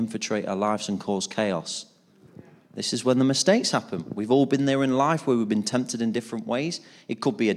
infiltrate our lives and cause chaos. This is when the mistakes happen. We've all been there in life where we've been tempted in different ways. It could be a